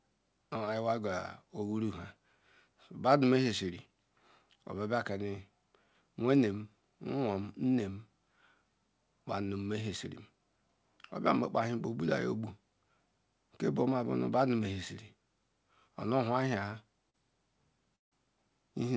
badu mehiezlem obia ba kanie wemem nwom nmem gbara nu emrehieziri obia nme kpehie gbobalay agbu ke buoma nu bedu mehizirie onu owhu ehia ihie